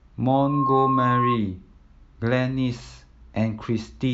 Montgomery Glennis and Krystin